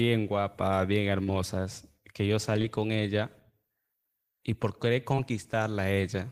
bien guapa, bien hermosa, que yo salí con ella y por querer conquistarla a ella,